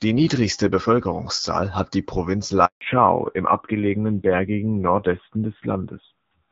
Die niedrigste Bevölkerungszahl hat die Provinz Lai Châu im abgelegenen bergigen Nordwesten des Landes.